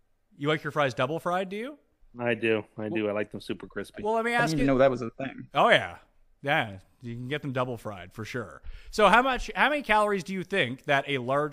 You like your fries double fried, do you? I do. I do. Well, I like them super crispy. Well, let me ask I didn't you. know that was a thing. Oh yeah. Yeah, you can get them double fried for sure. So how much how many calories do you think that a large